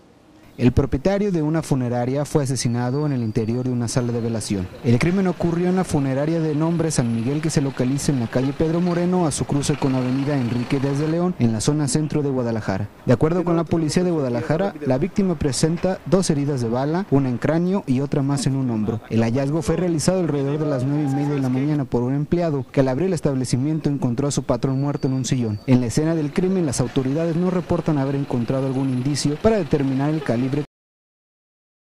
El propietario de una funeraria fue asesinado en el interior de una sala de velación. El crimen ocurrió en la funeraria de nombre San Miguel que se localiza en la calle Pedro Moreno a su cruce con la avenida Enrique desde León en la zona centro de Guadalajara. De acuerdo con la policía de Guadalajara, la víctima presenta dos heridas de bala, una en cráneo y otra más en un hombro. El hallazgo fue realizado alrededor de las 9 y media de la mañana por un empleado que al abrir el establecimiento encontró a su patrón muerto en un sillón. En la escena del crimen las autoridades no reportan haber encontrado algún indicio para determinar el calibre que